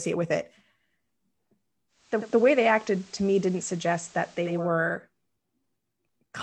with it. The, the way they acted to me didn't suggest that they were